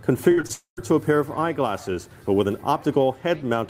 configured to a pair of eyeglasses, but with an optical head-mounted